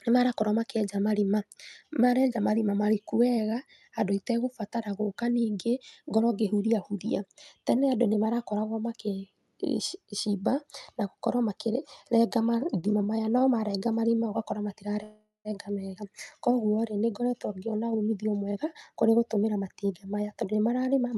nĩmarakorwo makĩenja marima, marenja marima mariku wega handũ itagũbatara gũka ningĩ ngorwo ngĩhuria huria. Tene andũ nĩmarakoragwo makĩcimba na gũkorwo makĩrenga marima maya, no marenga marima ũgakora matirarenga mega. Kwogwo-rĩ, nĩngoretwo ngĩona umithio mwega kũrĩ gũtũmĩra matinga maya, tondũ nĩmararĩma,